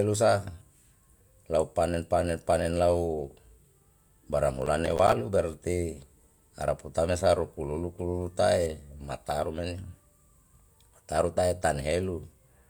sa lau panen panen panen lau barng hulane walu berarti araputane sa rupululu kulu hutae mataru menio, mataru tae tane helu